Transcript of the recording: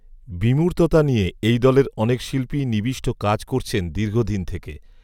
বিমূর্ততা নিয়ে এই দলের অনেক শিল্পীই নিবিষ্ট কাজ করছেন দীর্ঘ দিন থেকে